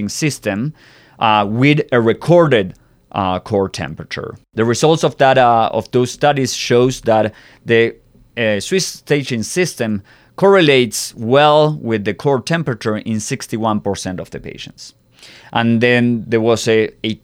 system uh, with a recorded uh, core temperature, the results of that uh, of those studies shows that the uh, Swiss staging system correlates well with the core temperature in 61% of the patients. And then there was a